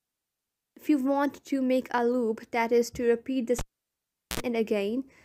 If you want to make a loop, that is to repeat the and again,